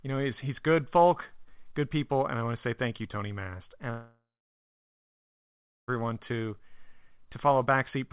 You know, he's, he's good folk, good people, and I want to say thank you, Tony Mast. And everyone to to follow backseat